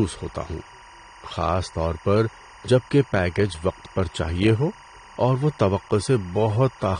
ہوتا ہوں، خاص طور پر جب کہ پیکیج وقت پر چاہیے ہو اور وہ وہ توقع سے بہت